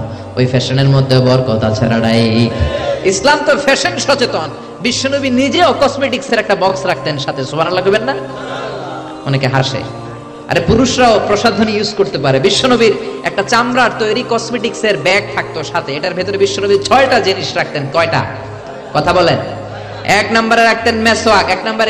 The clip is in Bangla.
ওই ফ্যাশনের মধ্যে বরকত আছে ইসলাম তো ফ্যাশন সচেতন বিশ্বনবী নিজেও কসমেটিক্সের একটা বক্স রাখতেন সাথে সোমান লাগবেন না অনেকে হাসে আরে পুরুষরাও প্রসাধনী ইউজ করতে পারে বিশ্বনবীর একটা চামড়ার তৈরি কসমেটিক্সের ব্যাগ থাকতো সাথে এটার ভেতরে বিশ্বনবী ছয়টা জিনিস রাখতেন কয়টা কথা বলেন এক নম্বরে রাখতেন মেসোয়াক এক নম্বরে